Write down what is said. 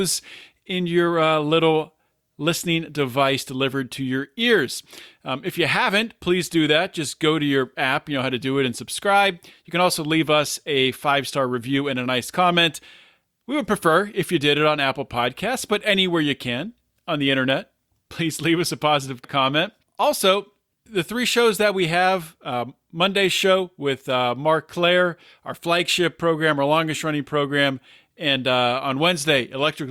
in your uh, little listening device delivered to your ears. Um, if you haven't, please do that. Just go to your app, you know how to do it, and subscribe. You can also leave us a five star review and a nice comment. We would prefer if you did it on Apple Podcasts, but anywhere you can on the internet, please leave us a positive comment. Also, the three shows that we have uh, Monday's show with uh, Marc Clair, our flagship program, our longest running program, and uh, on Wednesday, Electric